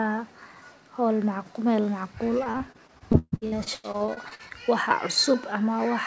meel macqul aha waqtiyada oo waxa cusub ama